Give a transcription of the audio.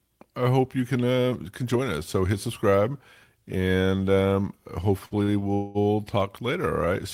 I hope you can uh, can join us. So hit subscribe, and um, hopefully we'll talk later. All right. So